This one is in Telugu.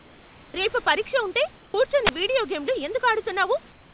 రేపు పరీక్ష ఉంటే కూర్చొని వీడియో గేమ్లు ఎందుకు ఆడుతున్నావు?